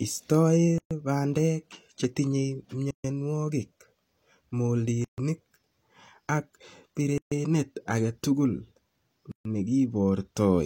Istoe bandek che tinyei myanwogik, moldinik , ak pireneet age tugul ne kiboortoi